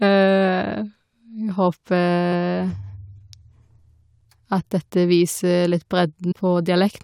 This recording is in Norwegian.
Jeg håper at dette viser litt bredden på dialekten.